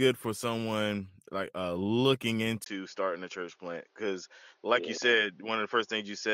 good for someone like uh looking into starting a church plant because like yeah. you said one of the first things you said